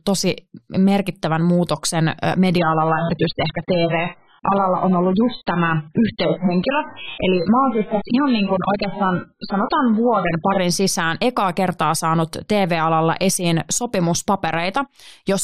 tosi merkittävän muutoksen media-alalla erityisesti ehkä TV-alalla on ollut just tämä yhteyshenkilö. Eli mä oon siis tässä ihan niin kuin oikeastaan sanotaan vuoden parin sisään ekaa kertaa saanut TV-alalla esiin sopimuspapereita, jossa